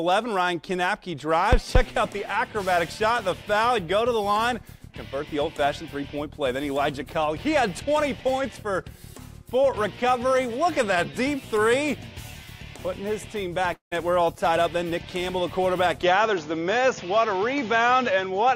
11. Ryan Kanapke drives. Check out the acrobatic shot, the foul. go to the line, convert the old-fashioned three-point play. Then Elijah Cull. He had 20 points for Fort Recovery. Look at that deep three. Putting his team back it. We're all tied up. Then Nick Campbell, the quarterback, gathers the miss. What a rebound and what a